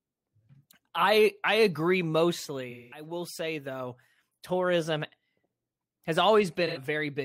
I I agree mostly. will say though, tourism has always been very big